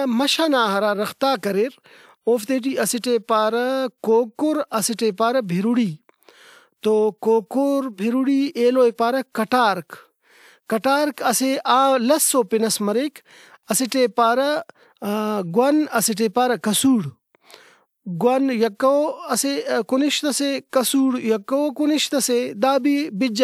مَش ئنا ہرا درختاک اریر اوفتے ٹی اسٹ ئے پارہ کوکر اسٹے پارہ بِرُڑی تو کوکر بِرُڑی ایلو ئے پارہ کٹارک کٹارک کٹارک اسہ لس او پن ئس مریک اسٹے پارہ گؤن اسٹے پارہ کسوڑ گؤن یکہ او اسہ کُنشت ئسے کسوڑ یکہ او کُنشت ئسے دا بھی